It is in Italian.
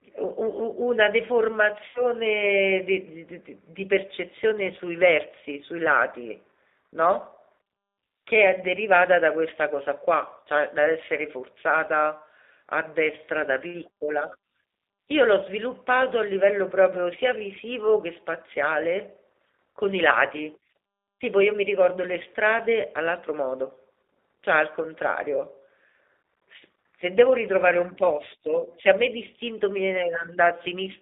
u- u- una deformazione di, di- di- di percezione sui versi, sui lati, no? Che è derivata da questa cosa qua, cioè da essere forzata a destra da piccola. Io l'ho sviluppato a livello proprio sia visivo che spaziale, con i lati. Tipo, io mi ricordo le strade all'altro modo, cioè al contrario. S- Se devo ritrovare un posto, se a me d'istinto mi viene da andare a sinistra,